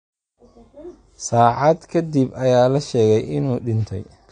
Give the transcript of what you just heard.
Saacad ka dib ayaa la sheegay inuu dhintay.